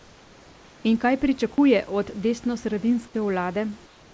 In kaj pričakuje od desnosredinske vlade?